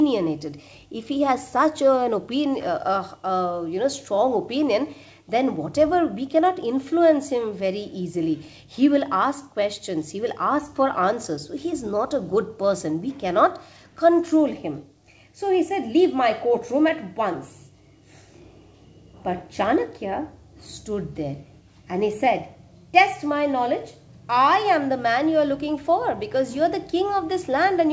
opinionated, if he has such an opinion, uh, uh, uh, you know, strong opinion, then whatever we cannot influence him very easily he will ask questions he will ask for answers so he is not a good person we cannot control him so he said leave my courtroom at once but chanakya stood there and he said test my knowledge I am the man you are looking for because you are the king of this land and